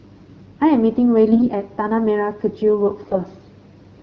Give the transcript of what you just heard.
I am meeting Reilly at Tanah Merah Kechil Road first